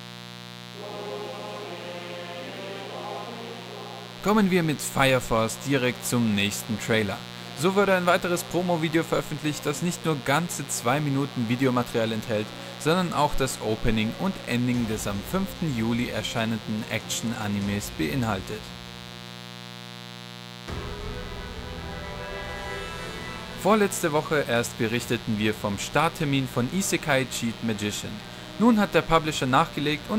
Kommen wir mit Fire Force direkt zum nächsten Trailer. So wurde ein weiteres Promo-Video veröffentlicht, das nicht nur ganze 2 Minuten Videomaterial enthält, sondern auch das Opening und Ending des am 5. Juli erscheinenden Action-Animes beinhaltet. Vorletzte Woche erst berichteten wir vom Starttermin von Isekai Cheat Magician nun hat der Publisher nachgelegt und